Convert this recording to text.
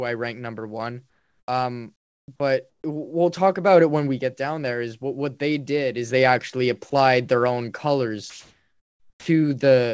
I rank number one. Um, but we'll talk about it when we get down there is what, what they did is they actually applied their own colors to the